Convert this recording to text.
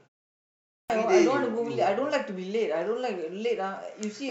I want don't wanna go late I don't like to be late I don't like late ah you see